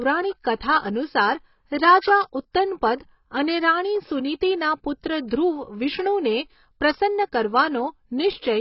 પૌરાણિક કથા અનુસાર રાજા ઉત્તનપદ અને રાણી સુનીતિના પુત્ર ધ્રુવ વિષ્ણુને પ્રસન્ન કરવાનો નિશ્ચય